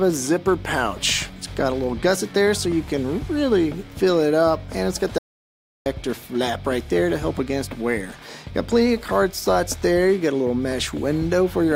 a zipper pouch got a little gusset there so you can really fill it up and it's got that protector flap right there to help against wear. got plenty of card slots there, you got a little mesh window for your